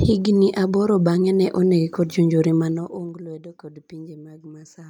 Higni aboro bang'e ne onege kod jonjore mane oung lwedo kod pinje mag masawa